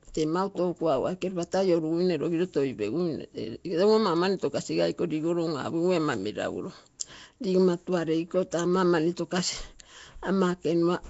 te mautou kuago, aike lopa ta ioluguine logiro toipeguine. Le teguo maumani tokasigai iko ligoro um apogigui ama meraguro ligomma tuare iko ta ama mani tokasi ama ekenua